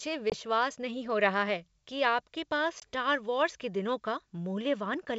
विश्वास नहीं हो रहा है कि आपके पास स्टार वार्स के दिनों का मूल्यवान